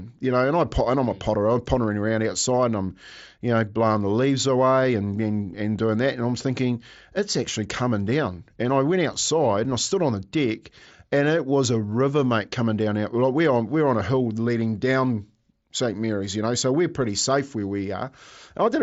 you know, and I and I'm a potter. I'm pottering around outside, and I'm, you know, blowing the leaves away and, and and doing that. And I was thinking, it's actually coming down. And I went outside and I stood on the deck, and it was a river, mate, coming down out. Like we're on we're on a hill leading down St Mary's, you know, so we're pretty safe where we are. And I didn't